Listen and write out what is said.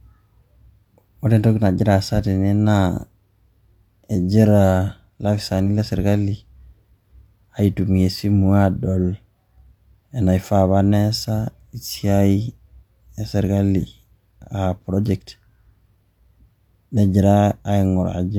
Ore entoki nagira aasa tene naa egira ilopisaani le sirkali aitumia esimu adol enaifaa apa neesa esiai e sirkali a project, negirai aing'uraa ajo